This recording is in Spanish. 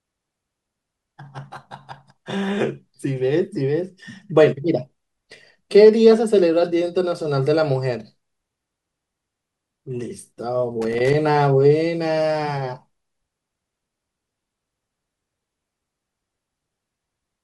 Si ves? si ves? Bueno, mira, ¿qué día se celebra el Día Internacional de la Mujer? Listo, buena, buena.